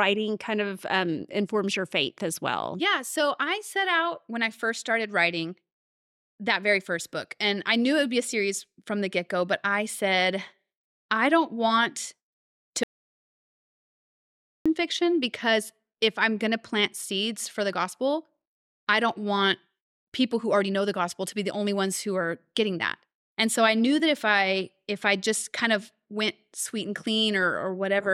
writing kind of um, informs your faith as well. Yeah. So I set out when I first started writing that very first book, and I knew it would be a series from the get go, but I said, I don't want to fiction because if I'm going to plant seeds for the gospel, I don't want people who already know the gospel to be the only ones who are getting that. And so I knew that if I if I just kind of went sweet and clean or or whatever